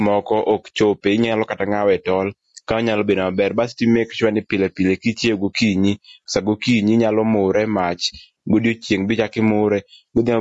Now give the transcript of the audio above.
moko ok chope, inyalo kata ng'awe e tol ka nyalo bedo maber. Basto i make sure ni pile pile kichieo gokinyi sa gokinyi inyalo mure e mach, godiochieng' bende ichako imure, godhiambo